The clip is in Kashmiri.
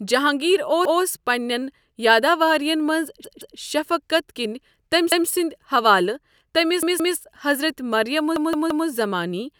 جہانٛگیٖر اوس پنٛنٮ۪ن یاداوارین منز شفقت کِنہِ تٔمۍ سٕندِ حوالہٕ تٔمِس 'حضرت مریم الزَمانی'،